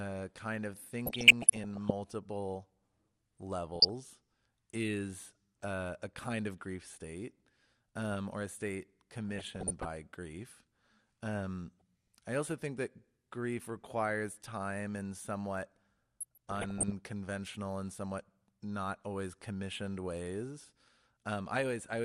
uh, kind of thinking in multiple levels is uh, a kind of grief state um, or a state commissioned by grief. Um, I also think that grief requires time and somewhat unconventional and somewhat not always commissioned ways. Um, I always I